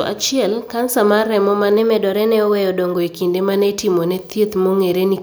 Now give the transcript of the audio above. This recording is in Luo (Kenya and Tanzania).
achiel, kansa mar remo ma ne medore ne oweyo dongo e kinde ma ne itimone thiedh mong'ere ni